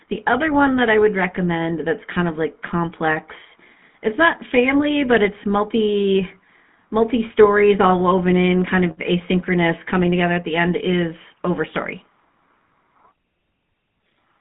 The other one that I would recommend that's kind of like complex, it's not family but it's multi multi stories all woven in, kind of asynchronous coming together at the end is Overstory.